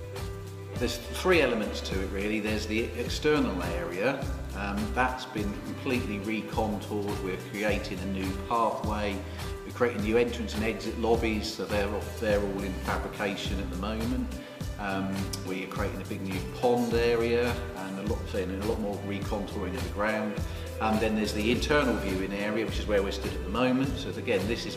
there's three elements to it really. There's the external area, um, that's been completely recontoured. We're creating a new pathway, we're creating new entrance and exit lobbies, so they're, they're all in fabrication at the moment. Um, we are creating a big new pond area and a lot, and a lot more recontouring of the ground. Um, then there's the internal viewing area, which is where we're stood at the moment. So again, this is